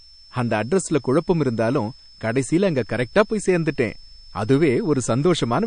அந்த அட்ரஸ்ல குழப்பம் இருந்தாலும், கடைசில அங்க கரெக்டா போய்ச் சேர்ந்துட்டேன், அதுவே ஒரு சந்தோஷமான